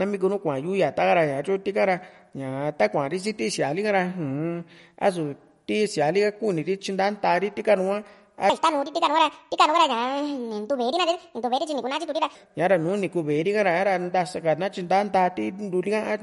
nami kuu nu kua yu´u yata ka tyo tika ra ta kuari si ti síaalika ra uun a´su ti síaali kuni ri tyinta ntaa ri ti kanu ka a ixtanuu ri ti kanu ka ra tikanu ka ra aam ni ntuu veéri nakatye ni ni ntuu veeri tyi ni kuna tyitu ri ra ña´ra nuni ku veeri nta´sa kana tyinta ntaa ti luli a